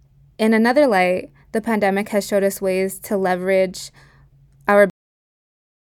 in another light, the pandemic has showed us ways to leverage our